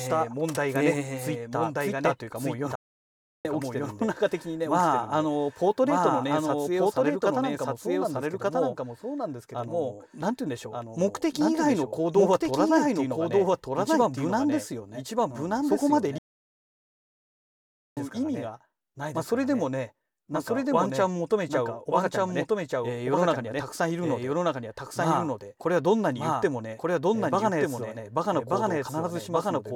した、えー、問題がね、ツイッター、ツイッターというかもう世のね、起きてるんで、まあ、あの、ポートレートのね、撮影をされる方なんかもそうなんですけども、あの、なんて言うんでしょう。目的以外の行動は取らないっていうのがね、一番無難ですよね。うん。そこまでリですからね。まあ、それでもね、なんかワンチャン求めちゃうおバカちゃんがね、えー、世の中にはたくさんいるので、まあ、これはどんなに言ってもね、えバカなやつはね、バカな行動を必ずしますので、